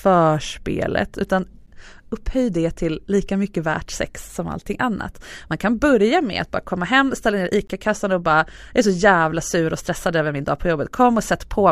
förspelet utan upphöj det till lika mycket värt sex som allting annat. Man kan börja med att bara komma hem, ställa ner ICA-kassan och bara jag är så jävla sur och stressad över min dag på jobbet. Kom och sätt på